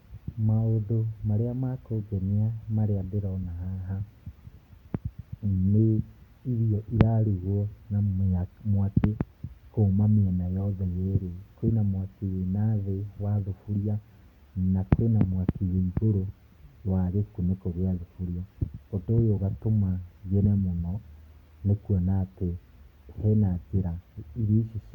Maũndũ marĩa makũngenia marĩa ndĩrona haha, nĩ irio irarugwo na mĩ na mwaki kuuma mĩena yothe ĩrĩ, kwĩna mwaki wĩna thĩ wa thuburia, na kwĩna mwaki wĩ igũrũ wa gĩkunĩko gĩa thuburia, ũndũ ũyũ ũgatũma ngene mũno nĩ kuona atĩ hena njĩra irio ici